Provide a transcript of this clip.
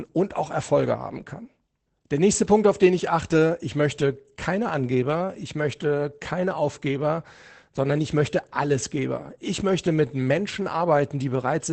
und auch Erfolge haben kann. Der nächste Punkt, auf den ich achte, ich möchte keine Angeber, ich möchte keine Aufgeber, sondern ich möchte Allesgeber. Ich möchte mit Menschen arbeiten, die bereit